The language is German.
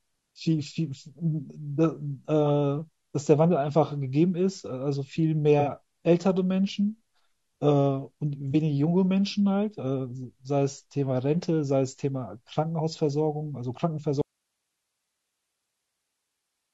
viel, viel, da- äh, dass der Wandel einfach gegeben ist, äh, also viel mehr ältere Menschen äh, und wenig junge Menschen halt, äh, sei es Thema Rente, sei es Thema Krankenhausversorgung, also Krankenversorgung